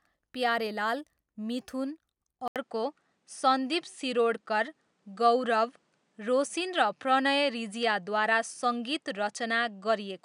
प्यारेलाल, मिथुन, अर्को, सन्दीप सिरोडकर, गौरभ, रोसिन र प्रणय रिजियाद्वारा सङ्गीत रचना गरिएको